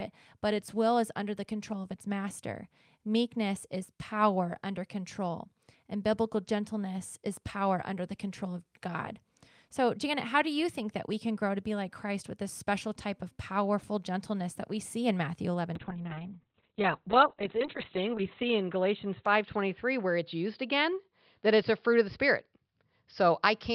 but its will is under the control of its master. Meekness is power under control, and biblical gentleness is power under the control of God. So, Janet, how do you think that we can grow to be like Christ with this special type of powerful gentleness that we see in Matthew 11 29? Yeah, well, it's interesting. We see in Galatians 5:23 where it's used again that it's a fruit of the spirit. So I can't